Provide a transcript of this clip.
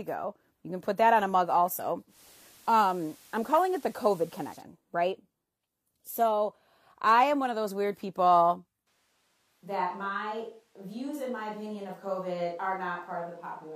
go. You can put that on a mug also. Um, I'm calling it the COVID connection, right? So, I am one of those weird people that my views and my opinion of COVID are not part of the popular